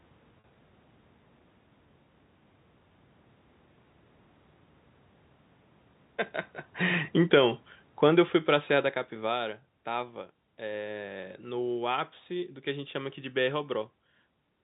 Então, quando eu fui pra Serra da Capivara, tava é, no ápice do que a gente chama aqui de BR-Obró,